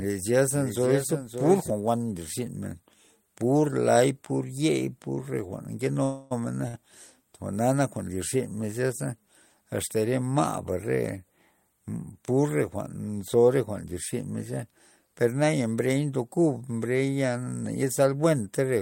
le zya ze nzoy per pur jwa'n wan nlizynmen pur la'y pur ye pur re jwa'n nke numena jwa'na nak jwa'n nlirzynmen zyasa asta re ma'ba re pur re jwa'n nzo re jwa'n nlirzynmen zya per naya brey ndo kub mbrey ya na yezal buenta re